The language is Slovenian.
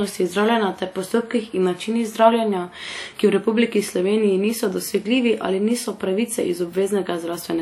možnostih zdravljenja ter postopkih in načinih zdravljenja, ki v Republiki Sloveniji niso dosegljivi ali niso pravice iz obveznega zdravstvenega